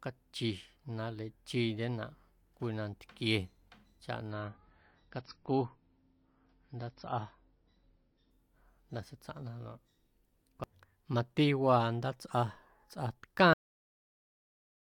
cachi na nleichiindyenaꞌ cwii nantquie chaꞌ na catscu, jnda̱ seitsaⁿꞌnaꞌ ja luaaꞌ cwa, mati waa ndaatsꞌa tsꞌatcaaⁿ